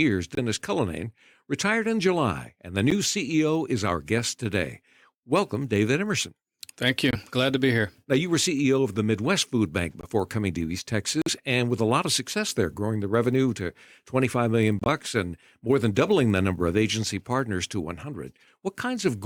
years, Dennis Cullinane, retired in July, and the new CEO is our guest today. Welcome, David Emerson. Thank Glad to be here. Now, you were CEO of the Midwest Food Bank coming to East Texas, and with a lot of success there, growing the revenue to 25 million and more than doubling the number of agency partners to 100. What kinds of